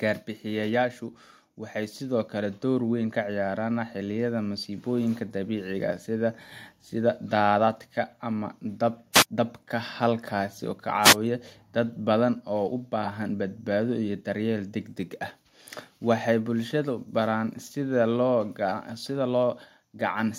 bixiyayashu waxa sidokale door weyn kaciyaaran xiliyada masiiboyinka dabiiciga ah sida dadadka ama dabka, halkas oo kacaawiyo dad badan oo u bahan badbaado iyo daryel degdeg ah, waxay bulshada baaran sida loo gacan